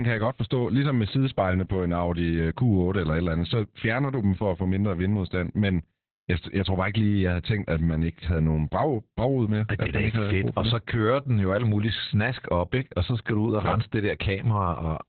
kan jeg godt forstå, ligesom med sidespejlene på en Audi øh, Q8 eller et eller andet, så fjerner du dem for at få mindre vindmodstand, men jeg, jeg tror bare ikke lige, jeg havde tænkt, at man ikke havde nogen brag, bagud med. Ej, det er da ikke fedt. Og så kører den jo alt muligt snask op, ikke? og så skal du ud og ja. rense det der kamera, og